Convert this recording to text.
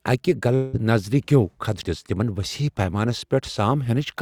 اکہِ غلط نظریہکیو خدشو دِژ تِمن وسیع پیمانس پیٹھ سام ہنٕچ